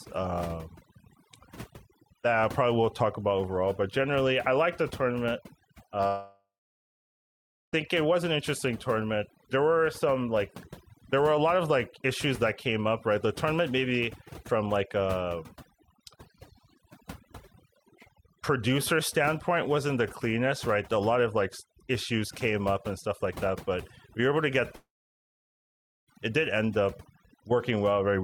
um, that I probably will talk about overall, but generally, I liked the tournament. think it was an interesting tournament. There were some like, there were a lot of like issues that came up, right? The tournament maybe from like a producer standpoint wasn't the cleanest, right? A lot of like issues came up and stuff like that, but we were able to get it did end up working well, right?